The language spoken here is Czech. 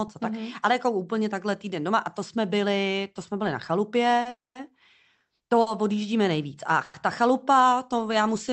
a tak, mm-hmm. ale jako úplně takhle týden doma a to jsme byli, to jsme byli na chalupě, to odjíždíme nejvíc. A ta chalupa, to já musím